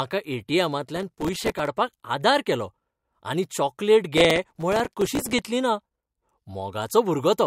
म्हाका ए.टी.एमा तल्यान पयशे काडपाक आदार केलो आनी चॉकलेट घे म्हळ्यार कशींच घेतली ना. मोगाचो भुरगो तो.